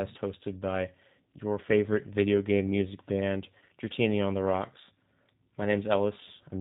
hosted by your favorite video game music band, Dratini on the Rocks. My name's Ellis. I'm